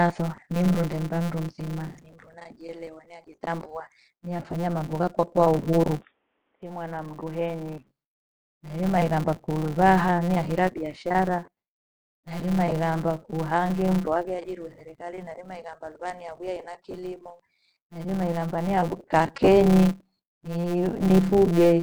ni umbri endemba mndu mzima, nimndu najielewa najitambua niafanya mambo ghakwa kwa uhuru thi mwana mndu henyi. Nairima ighamaba kulu vaha niahira biashara, nairima ighamba kuhangi mndu angeajiriwa serikali nadhima ighamba lunanie huya ena kilimo. Nairima ighamba niha vukaa kenyi nifuge